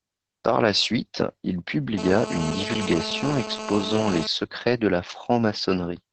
Par la suite, il publia une divulgation exposant les secrets de la franc-maçonnerie.